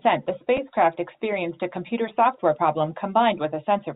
descent, the spacecraft experienced a computer software problem combined with a sensor